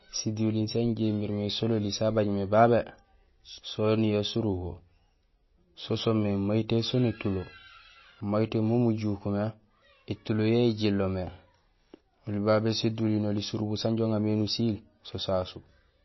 SDiduliin saan injé imimé sololi so sabaj mé babé so soniyee surubo so soomé mayitee sén étulo mayitee mo mujuk mé; étulo yo éjilo méoli babé siduliin oli surubo sanja uŋa mé nusiil so sasu.